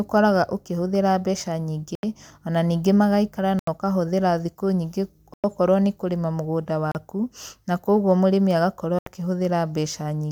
ũkoraga ũkĩhũthĩra mbeca nyingĩ ona ningĩ magaikara no ũkahũthĩra thikũ nyingĩ okorwo nĩ kũrĩma mũgũnda waku, na kũguo mũrĩmi agakorwo akĩhũthĩra mbeca